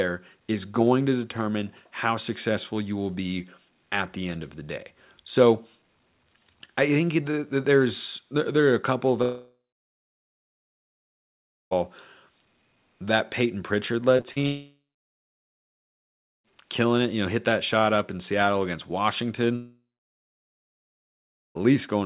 there is going to determine how successful you will be at the end of the day. So, I think that there's there are a couple of all, that Payton Pritchard led team killing it, you know, hit that shot up in Seattle against Washington. least going